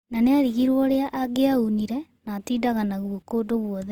No niarigirwo ũrĩa angiaunire na atindaga naguo kũndũ gwothe.